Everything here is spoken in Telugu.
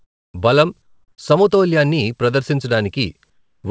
బలం, సమతౌల్యాన్ని ప్రదర్శించడానికి